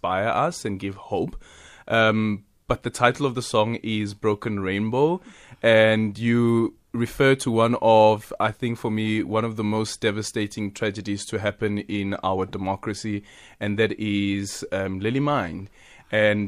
inspire us and give hope. Um, but the title of the song is Broken Rainbow, and you refer to one of, I think for me, one of the most devastating tragedies to happen in our democracy, and that is um, Lily Mine, And